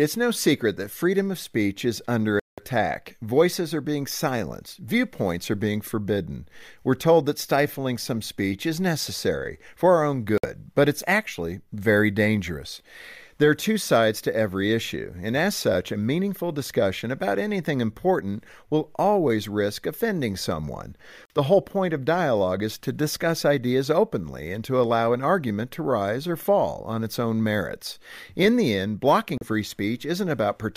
It's no secret that freedom of speech is under attack. Voices are being silenced. Viewpoints are being forbidden. We're told that stifling some speech is necessary for our own good, but it's actually very dangerous. There are two sides to every issue, and as such, a meaningful discussion about anything important will always risk offending someone. The whole point of dialogue is to discuss ideas openly and to allow an argument to rise or fall on its own merits. In the end, blocking free speech isn't about